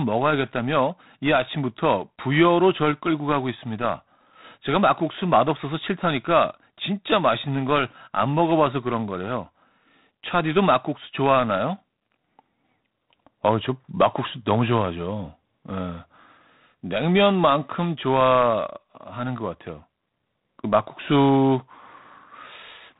먹어야겠다며 이 아침부터 부여로 절 끌고 가고 있습니다. 제가 막국수 맛없어서 싫다니까 진짜 맛있는 걸 안 먹어봐서 그런 거래요. 차디도 막국수 좋아하나요? 어, 저 막국수 너무 좋아하죠. 예. 냉면만큼 좋아 하는 것 같아요. 그 막국수